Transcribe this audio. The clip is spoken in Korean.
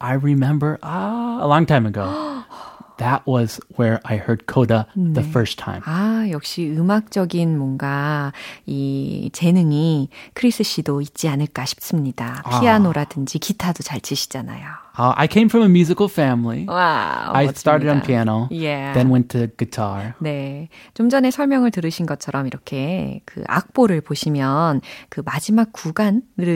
I remember ah, a long time ago. That was where I heard Coda 네. the first time. 아, 역시 음악적인 뭔가 이 재능이 크리스 씨도 있지 않을까 싶습니다. 피아노라든지 기타도 잘 치시잖아요. Uh, I came from a musical family. Wow. I started on piano. Yeah. Then went to guitar. 네. 좀 전에 설명을 들으신 것처럼 이렇게 그 악보를 보시면 그 마지막 구간을